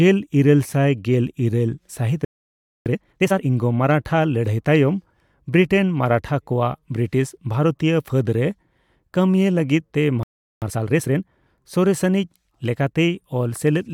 ᱜᱮᱞᱤᱨᱟᱹᱞ ᱥᱟᱭ ᱜᱮᱞ ᱤᱨᱟᱹᱞ ᱥᱟᱹᱦᱤᱛ ᱨᱮ ᱛᱮᱥᱟᱨ ᱤᱝᱜᱚᱼᱢᱟᱨᱟᱴᱷᱟ ᱞᱟᱹᱲᱦᱟᱹᱭ ᱛᱟᱭᱚᱢ, ᱵᱨᱤᱴᱮᱱ ᱢᱟᱨᱟᱴᱷᱟ ᱠᱚᱣᱟᱜ ᱵᱨᱤᱴᱤᱥ ᱵᱷᱟᱨᱚᱛᱤᱭᱚᱹ ᱯᱷᱟᱹᱫ ᱨᱮ ᱠᱟᱹᱢᱤᱭ ᱞᱟᱹᱜᱤᱫ ᱛᱮ ᱢᱟᱨᱥᱟᱞ ᱨᱮᱥ ᱨᱮᱱ ᱥᱚᱨᱮᱥᱟᱹᱱᱤᱪ ᱞᱮᱠᱟᱛᱮᱭ ᱚᱞ ᱥᱮᱞᱮᱫ